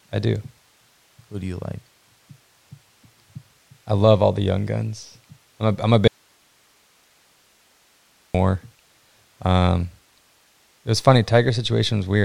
I do. Who do you like? I love all the young guns. I'm a, I'm a big more. Um, it was funny. Tiger situation was weird.